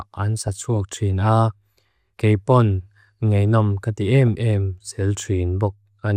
ansatsuak trin ha, kei pon ngai nom kadiem em sel trin buk